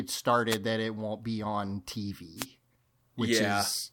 started that it won't be on TV, which yeah. is